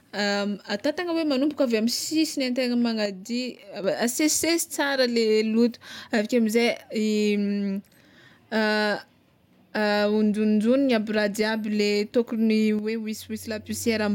atao tegna hoe manomboka avy amy sisigny antegna manady asesisesy tsara le loto aveke amizay honjononjoniny jiaby raha jiaby le tokony hoe hoisihoisy laposiera